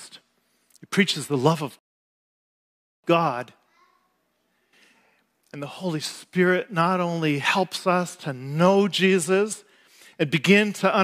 he preaches the love of God. And the Holy Spirit not only helps us to know Jesus and begin to